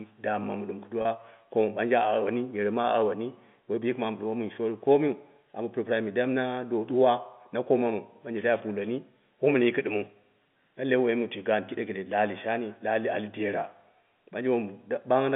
da'amamu kiduwa ko mu bangje a aweni, woi b kɨmamau wo min shoorii koo miu. Ambo pirai pirai me dai ana domai me ɗuwoi aro komamu banje dai aa puleni, womin yiki ɗɨmɨu. Lailei woyi nale tui gaan kɨɗkɨɗe la ali la ali dera, bangje wom ɓamun